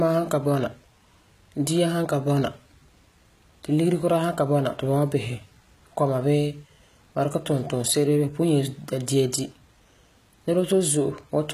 san ka bɔna, dia san ka bɔna, ti ligeri kuraa san ka bɔna ti fu wan bisɛ kɔma bee pugum wan dikɛ tum tuunse'ere bee ba kɔ'ɔm yenzuu da dia di, nɛreba zo'e zo'e wan